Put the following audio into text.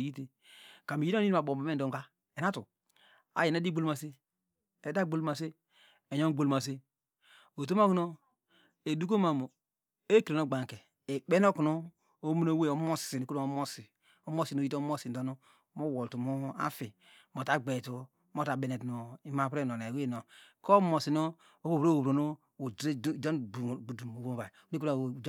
oyite kamuiynu okum inumasormubomedo ngwa enetu ayieniedigblomass edagblomase enyonw gbolomase utomokunu edukomarmu ekrenogbange ikpenokunu urnomy onusi ekotuomosi omosi nu oyite omosi donu woltu mu afin motagbeytu mota benetu inavarenow nueweynow ko mosinu ohovrohovro odehan oderejangbudum ivomvay ekre ojan